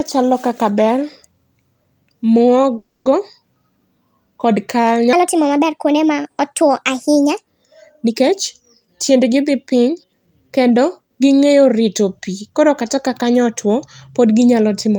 machalo kaka bel, muogo, kod kal nyalo timo maber kuonde ma otwo ahinya nikech tiend gi dhi piny kendo ging'eyo rito pii koro kata ka kanyo otuo pod ginyalo timo